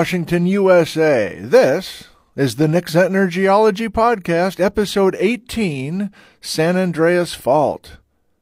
Washington, USA. This is the Nick Zentner Geology Podcast, Episode 18 San Andreas Fault.